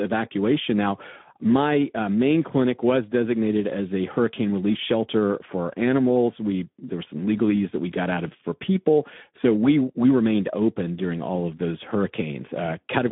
evacuation. Now, my uh, main clinic was designated as a hurricane relief shelter for animals. We there were some legalese that we got out of for people, so we we remained open during all of those hurricanes. Uh, category